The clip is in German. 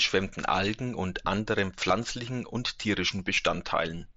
angeschwemmten Algen und anderen pflanzlichen und tierischen Bestandteilen.